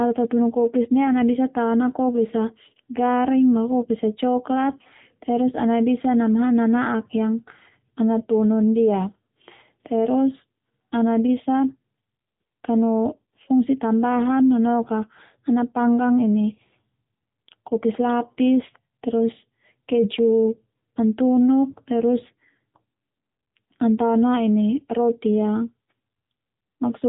Hata tatao kokis ndia ana bisa tao na kokis a garing ma kokis a coklat, terus ana bisa namhana nana'ak yang ana tunun ndia terus ana bisa kanu fungsi tambahan nanoka ana panggang ini kokis lapis terus keju mantunuk terus ana Tao na roti